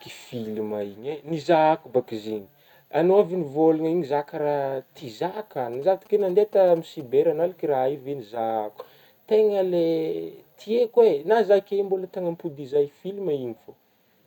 film igny eh, nizahako ba ka izy igny, agnao avy vô nivôlagna igny zah ka raha ty hizaka, zah de keo nandeha taminah cyber nalaka raha io ,avy eo nizahako, tegna le tiako eh, na za keo mbôla tagny impodizagn'ny filma igny fô.